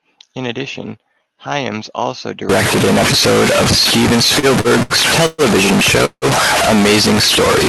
In addition, Hyams also directed an episode of Steven Spielberg's television show, "Amazing Stories".